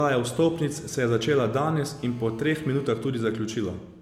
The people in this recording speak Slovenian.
vstopnic se je začela danes in po treh minutah tudi zaključila.